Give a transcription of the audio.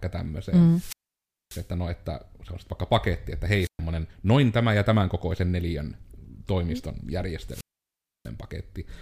tämmöiseen, mm. että no, että se olisi vaikka paketti, että hei semmoinen noin tämä ja tämän kokoisen neljän toimiston järjestely, paketti.